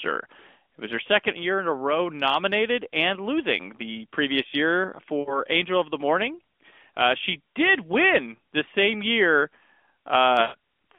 It was her second year in a row nominated and losing the previous year for Angel of the Morning. Uh, she did win the same year uh,